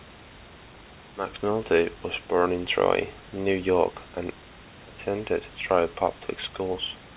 McNulty was born in Troy, New York and attended Troy public schools.